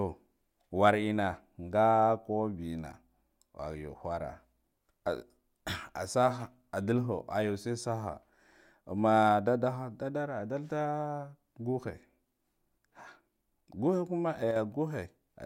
to wa ina nga ko bina ayo whara ahh a sah adalho ay ze saha umma daddaha daddara dalda guje wa guhe kume eh guhe a